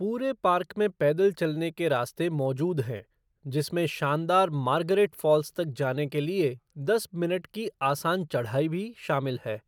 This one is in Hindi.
पूरे पार्क में पैदल चलने के रास्ते मौजूद हैं, जिसमें शानदार मार्गरेट फ़ॉल्स तक जाने के लिए दस मिनट की आसान चढ़ाई भी शामिल है।